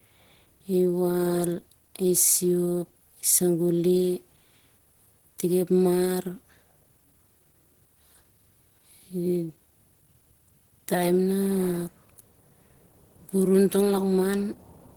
iwal. isiok. i tik ep mar. ep taem nah burun tong lakman